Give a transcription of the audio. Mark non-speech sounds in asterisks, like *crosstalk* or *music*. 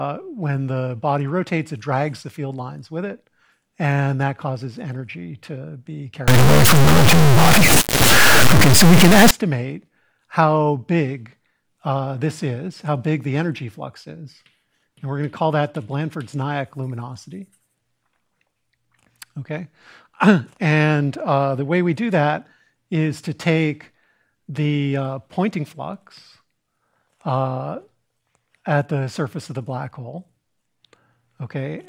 uh, when the body rotates, it drags the field lines with it, and that causes energy to be carried away from the rotating body. Okay, so we can estimate how big uh, this is, how big the energy flux is. And we're going to call that the Blanford's znyak luminosity. Okay? *clears throat* and uh, the way we do that is to take the uh, pointing flux uh, at the surface of the black hole. Okay,